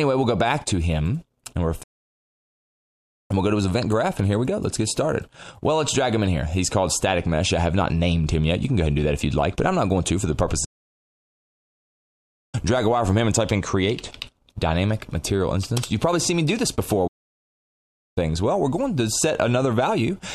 anyway, we'll go back to him and we're affecting And we'll go to his event graph, and here we go. Let's get started. Well, let's drag him in here. He's called Static Mesh. I have not named him yet. You can go ahead and do that if you'd like, but I'm not going to for the purpose drag a wire from him and type in create dynamic material instance. You've probably seen me do this before. things. Well, we're going to set another value.